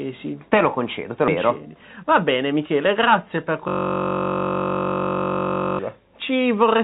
Te lo concedo, te lo vero. Va bene Michele, grazie per queste Prego. Ci vorresti